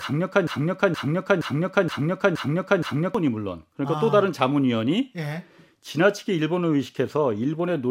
일본이 물론 그러니까 아. 또 다른 자문위원이 예. 지나치게 일본을 의식해서 일본의